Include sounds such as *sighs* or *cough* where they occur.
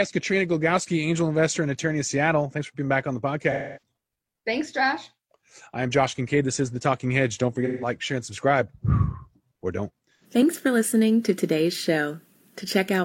guest, Katrina Golgowski, angel investor and attorney in Seattle. Thanks for being back on the podcast. Thanks, Josh. I am Josh Kincaid. This is The Talking Hedge. Don't forget like, share, and subscribe, *sighs* or don't. Thanks for listening to today's show. To check out